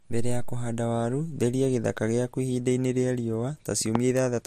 Mbere ya kũhanda waru, thĩria gĩthaka gĩaku ihinda-inĩ rĩa riũa, ta ciumia 6